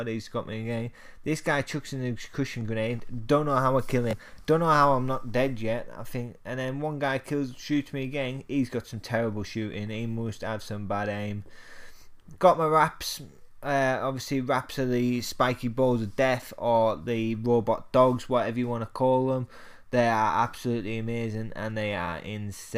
he's got me again. This guy chucks in a cushion grenade. Don't know how I kill him. Don't know how I'm not dead yet. I think, and then one guy kills, shoots me again. He's got some terrible shooting. He must have some bad aim. Got my raps. Uh, obviously, raps are the spiky balls of death or the robot dogs, whatever you want to call them. They are absolutely amazing and they are insane.